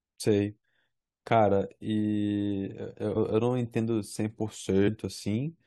Sei. Cara, e eu, eu eu não entendo 100% assim,